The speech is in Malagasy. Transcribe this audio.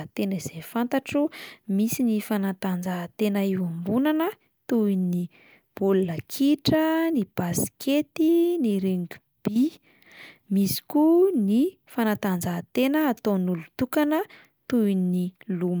izay fantatro: misy ny fanatanjahantena iombonana toy ny: baolina kitra, ny baskety, ny rugby; misy koa ny fanatanjahantena ataon'olon-tokana toy ny: